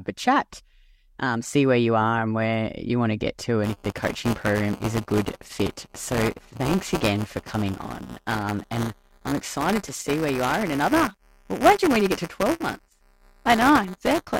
a chat, um, see where you are and where you want to get to, and if the coaching program is a good fit. So thanks again for coming on, um, and I'm excited to see where you are in another. Well, imagine when you get to 12 months. I know exactly.